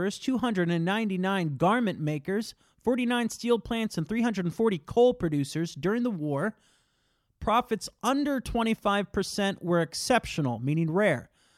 299 garment makers, 49 steel plants, and 340 coal producers during the war, profits under 25% were exceptional, meaning rare.